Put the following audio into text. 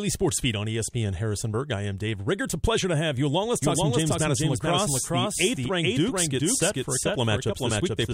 sports feed on ESPN Harrisonburg. I am Dave Rigger. It's a pleasure to have you along. Let's talk some James Madison lacrosse. The eighth ranked Dukes get set for a couple of matchups this week. They play